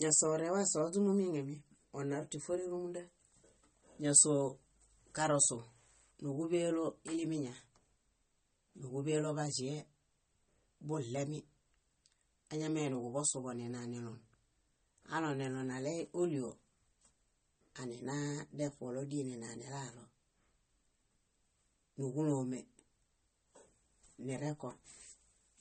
Ñásoo orẽwa sioźumumieŋemieŋ. Onaru tíforerumunda. Ñásoo karosu núġuḃelo ilimiña, núġuḃelo baĵie buɭemi añameiniġuḃosuḃo ninanilon, alonelon ale ólio, anina deṗuolo díi ninanilalo núġulome, nirẽko.